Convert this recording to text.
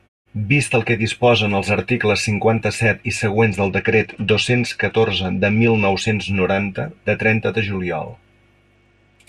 Vist el que disposen els articles cinquanta-set i següents del Decret dos-cents catorze de mil nou-cents noranta, de trenta de juliol.